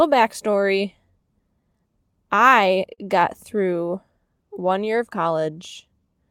backstory. I got through one year of college,